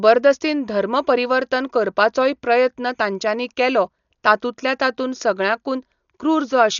जबरदस्तीन धर्म परिवर्तन करपाचोय प्रयत्न तांच्यानी केलो तातूंतल्या तातून सगळ्यांकून क्रूर जो